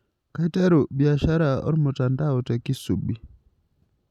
Kaiteru biashara ormutandao te Kisubi.